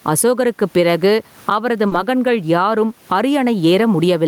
அசோகருக்குப் பிறகு அவரது மகன்கள் யாரும் அரியணை ஏற முடியவில்லை.